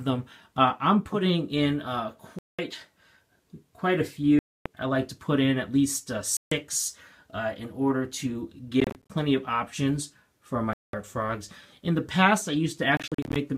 them. Uh, I'm putting in uh, quite quite a few. I like to put in at least uh, six uh, in order to give plenty of options for my dart frogs. In the past, I used to actually make them